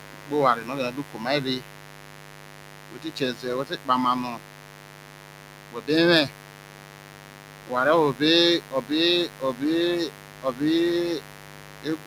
omai re, whe te kieze, whe te kpama no no whe be we oware ovoo be o be